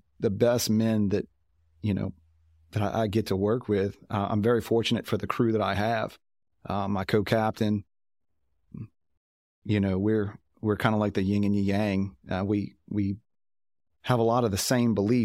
the best men that, you know, that I, I get to work with. Uh, I'm very fortunate for the crew that I have. Uh, my co-captain, you know, we're, we're kind of like the yin and yang. Uh, we, we have a lot of the same beliefs,